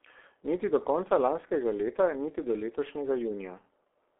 Niti do konca lanskega leta niti do letošnjega junija.